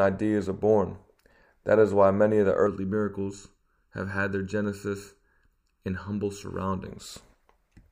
ideas are born. That is why many of the earthly miracles have had their genesis in humble surroundings.